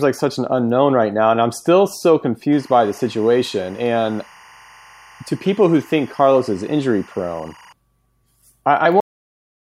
like such an unknown right now, and I'm still so confused by the situation. And to people who think Carlos is injury prone, I, I want